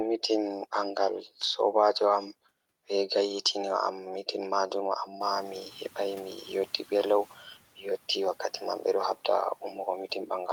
tawii miɗo jokkude nguurndam e dow rewɓe ngal, miɗo waawi njiddaade fiyaangu e hoore ngal. Miɗo waawataa waawi ngal kañum fiyaangu sabu fiyaangu ngal njiddaade sabu ngal njiddaade kaɗi sabu nguurndam ngal.